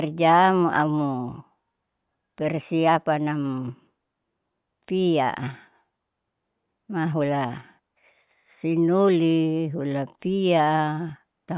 loikarja am amu persiapanam piya a mahula ssinoli hula pia tau